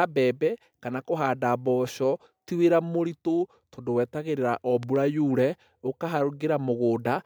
mbembe kana kũhanda mboco ti wĩra mũritũ, tondũ wetagĩrĩra mbura yure, ũkahangĩra mũgũnda,